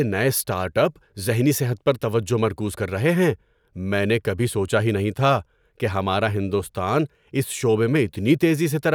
نئے start up ذہنی صحت پر توجہ مرکوز کر رہے ہیں! میں نے کبھی سوچا ہی نہیں تھا کہ ہمارا ہندوستان اس شعبے میں اتنی تیزی سے